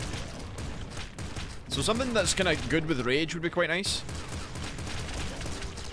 So something that's kind of good with rage would be quite nice.